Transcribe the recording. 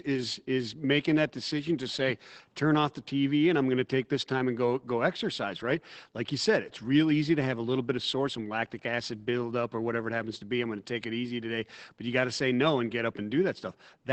is is making that decision to say, turn off the TV and I'm going to take this time and go go exercise, right? Like you said, it's real easy to have a little bit of sore, some lactic acid buildup or whatever it happens to be. I'm going to take it easy today, but you got to say no and get up and do that stuff.